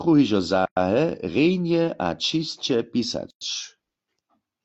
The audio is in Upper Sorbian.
hižo zahe, rjenje a čisće pisać.